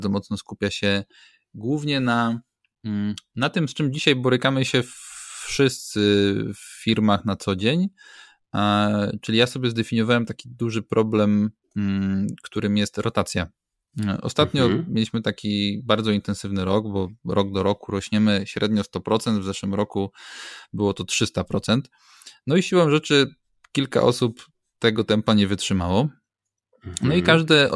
mocno skupia się głównie na, mm, na tym, z czym dzisiaj borykamy się wszyscy w firmach na co dzień. Czyli ja sobie zdefiniowałem taki duży problem, mm, którym jest rotacja. Ostatnio mhm. mieliśmy taki bardzo intensywny rok, bo rok do roku rośniemy średnio 100%, w zeszłym roku było to 300%. No i siłą rzeczy kilka osób tego tempa nie wytrzymało. No mhm. i każde